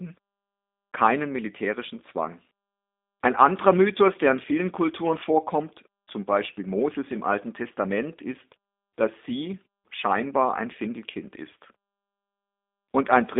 keinen militärischen Zwang. Ein anderer Mythos, der in vielen Kulturen vorkommt, zum Beispiel Moses im Alten Testament, ist, dass sie scheinbar ein Findelkind ist. Und ein